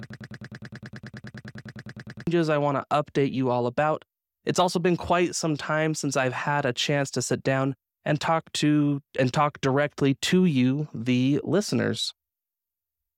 changes I want to update you all about. It's also been quite some time since I've had a chance to sit down and talk to and talk directly to you the listeners.